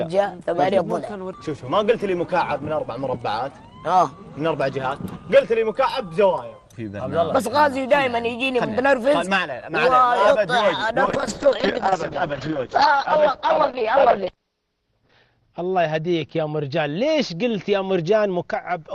اوجه ثمانية ضلع شوف شوف ما قلت لي مكعب من اربع مربعات اه من اربع جهات قلت لي مكعب زوايا بس غازي دائما يجيني بنرفز ما عليه ما عليه نرفزته عندي في السجن ابد ابد الله فيه الله فيه الله يهديك يا مرجان ليش قلت يا مرجان مكعب